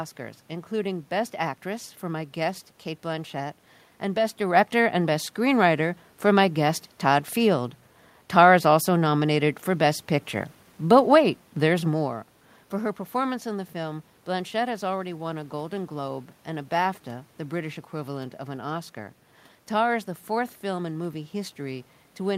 Oscars, including Best Actress for my guest, Cate Blanchett, and Best Director and Best Screenwriter for my guest, Todd Field. Tar is also nominated for Best Picture. But wait, there's more. For her performance in the film, Blanchett has already won a Golden Globe and a BAFTA, the British equivalent of an Oscar. Tar is the fourth film in movie history to win